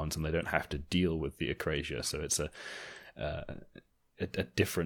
ones, and they don't have to deal with the acrasia. So it's a uh, a, a, different